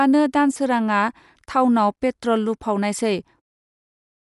दानसोरांआ थावनाव पेट्रल लुफावनायसै मटर साइखेलखौ